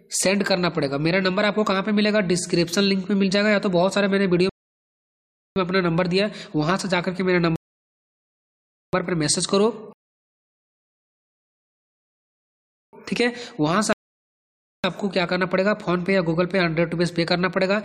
send करना पड़ेगा मेरा नंबर आपको कहाँ पे मिलेगा डिस्क्रिप्शन लिंक में मिल जाएगा या तो बहुत सारे मैंने वीडियो में अपना नंबर दिया है वहाँ से जाकर के मेरे नंबर पर मैसेज करो ठीक है वहाँ से आपको क्या करना पड़ेगा फोन पे या गूगल पे हंड्रेड रुपीज़ पे करना पड़ेगा